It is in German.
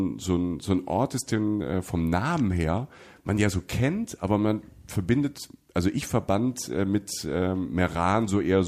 ein, so ein, so ein Ort ist, den äh, vom Namen her man ja so kennt, aber man verbindet, also ich verband äh, mit ähm, Meran so eher